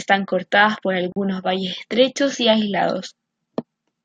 están cortadas por algunos valles estrechos y aislados.